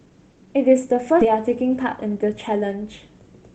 it is the first they are taking part in the challenge